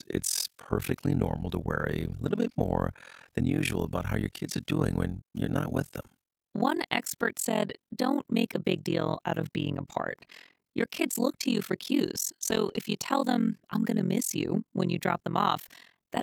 it's perfectly normal to worry a little bit more than usual about how your kids are doing when you're not with them. One expert said, don't make a big deal out of being apart. Your kids look to you for cues, so if you tell them, I'm going to miss you when you drop them off, that